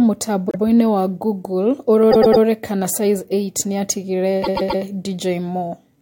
mũtamboĩnĩ wa google ũrore kana size eight nĩatĩgĩre dj mo